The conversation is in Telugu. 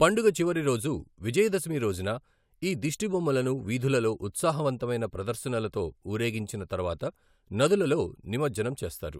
పండుగ చివరి రోజు, విజయదశమి రోజున, ఈ దిష్టిబొమ్మలను వీధులలో ఉత్సాహవంతమైన ప్రదర్శనలతో ఊరేగించిన తర్వాత నదులలో నిమజ్జనం చేస్తారు.